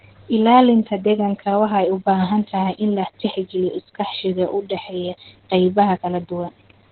Ilaalinta deegaanka waxay u baahan tahay in la tixgeliyo iskaashiga u dhaxeeya qaybaha kala duwan.